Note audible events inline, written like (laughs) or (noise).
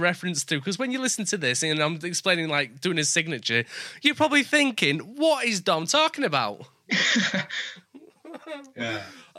reference to. Because when you listen to this and I'm explaining, like doing his signature, you're probably thinking, what is Dom talking about? (laughs) yeah. (laughs)